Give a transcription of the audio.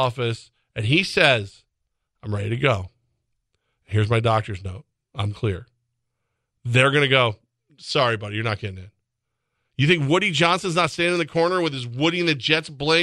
office, and he says, I'm ready to go. Here's my doctor's note. I'm clear. They're going to go, sorry, buddy, you're not getting in. You think Woody Johnson's not standing in the corner with his Woody and the Jets bling